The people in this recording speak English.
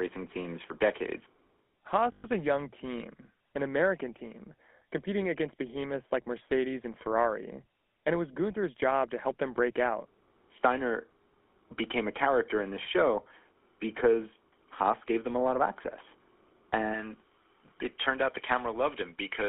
racing teams for decades. Haas was a young team, an American team, competing against behemoths like Mercedes and Ferrari, and it was Guenther's job to help them break out. Steiner became a character in the show because Haas gave them a lot of access. And it turned out the camera loved him because